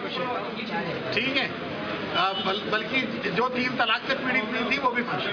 खुश ठीक है बल्कि जो तीन तलाक से पीड़ित नहीं थी वो भी खुश